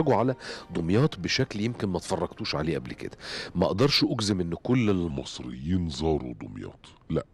على دمياط بشكل يمكن ما اتفرجتوش عليه قبل كده ما اقدرش اجزم ان كل المصريين زاروا دمياط لا